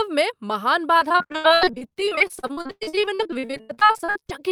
महान बाधा प्रवाल भित्तिमे समुद्री जीवनक विविधतासँ चकित